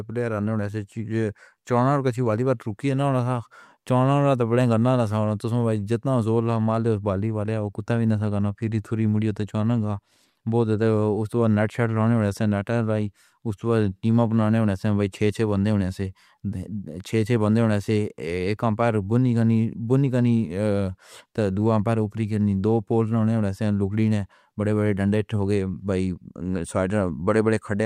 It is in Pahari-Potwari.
پلئیر آنے والے چنار کی والی باہر رکھی جانا تھا چنا والا بڑے گنا ثانا تو بھائی جتنا زور مال بالی والیا کو کتا بھی نہ سکتا پھری تھری مڈی تے چنکا بہت اوس وقت نٹ شاٹر انڈیا سے نیٹر رائے اس وقت ٹیم اپ نہیں آتی کہ چھ چھ بنے ہوئے تھے چھ چھ بنے ہوئے تھے کامپائر بونی کا نہیں بونی کا نہیں دُعا پھر اوپری کے دو پول نہیں ہوتے تھے لوک دی نے بڑے بڑے ڈنڈے ہوگئے بائی سوائٹر بڑے بڑے کھڈے